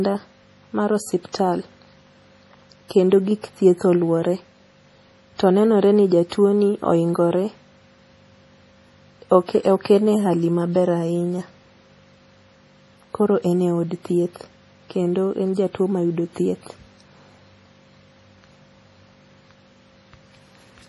mar osiptal kendo gik thieth oluore ,to nenore ni jatuoni oingore ,ok ene hali maber ahinya koro en e od thieth kendo en jatuo ma yudo thieth.